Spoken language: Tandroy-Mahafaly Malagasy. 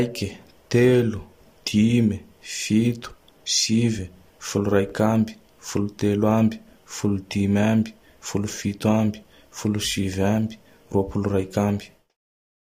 Raike, telo, dime, fito, sive, folo raike ambe, folo telo ambe, folo dimy ambe, folo fito ambe, folo sivy ambe, roapolo raike ambe